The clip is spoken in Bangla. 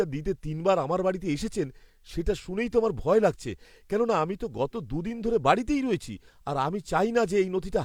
দিতে তিনবার আমার বাড়িতে এসেছেন, সেটা শুনেই তো আমার ভয় লাগছে, কেননা আমি তো গত ২ দিন ধরে বাড়িতেই রয়েছি আর আমি চাই না যে এই নথিটা